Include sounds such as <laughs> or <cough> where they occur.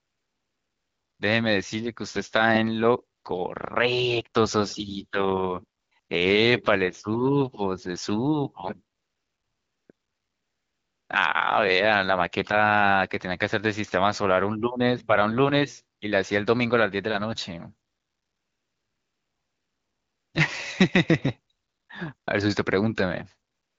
Déjeme decirle que usted está en lo correcto, socito. Epa, le supo, se supo. Ah, vea, la maqueta que tenía que hacer de sistema solar un lunes para un lunes y la hacía el domingo a las diez de la noche. <laughs> A ver, si pregúnteme.